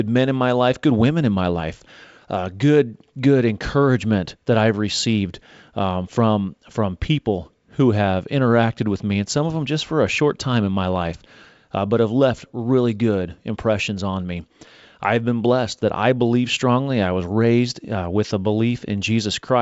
men in my life, good women in my life, uh, good good encouragement that I've received um, from from people who have interacted with me, and some of them just for a short time in my life, uh, but have left really good impressions on me. I've been blessed that I believe strongly. I was raised uh, with a belief in Jesus Christ,